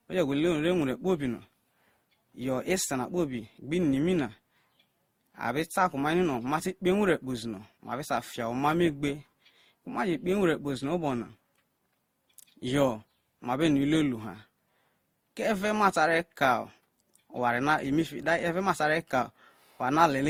we je gwolo iluo no were wune kpobi yo̱ ese na kpobi gbo ini mi na abe ta komai ni no nate kpe ewure kpo zi no mare sai fai ho oma mo egbe koma je kpo ewure kpozi no obo na yo ma be rue iluo lu ha ke re ma ta ro kae oware no ole li